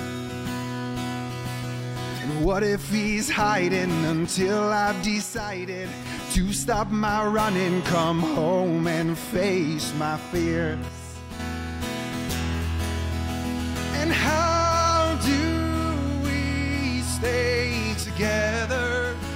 And what if he's hiding until I've decided to stop my running, come home and face my fears? And how do we stay together